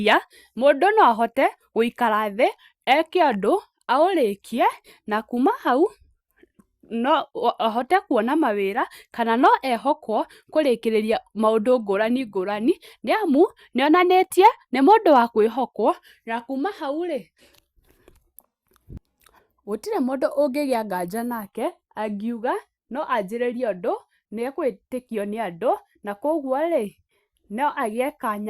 mũndũ no ahote gũikara thĩ, eke ũndũ, aũrĩkie, na kuuma hau no ahote kuona mawĩra, kana no ehokwo kũrĩkĩrĩria maũndũ ngũrani ngũrani, nĩ amu nĩ onanĩtie nĩ mũndũ wa kwĩhokwo, na kuuma hau rĩ, gũtirĩ mũndũ ũngĩgĩa nganja nake, angiuga no anjĩrĩrie ũndũ, nĩ agwĩtĩkio nĩ andũ, na koguo rĩ, no agĩe kanya